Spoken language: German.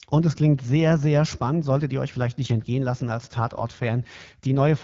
Und es klingt sehr, sehr spannend, solltet ihr euch vielleicht nicht entgehen lassen als Tatort-Fan. Die neue